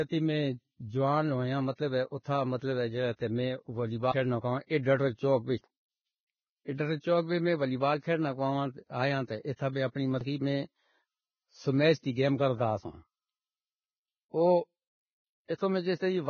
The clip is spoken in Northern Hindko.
جی میں جوان ہویا مطلب ہے، اُٹھا مطلب ہے۔ اوہ یے تو میں جیسے ہی